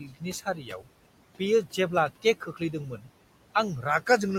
सिल्कनि सारियाव बियो जेब्ला केक खोख्लैफ्लांदोंमोन आं रागा जोंनो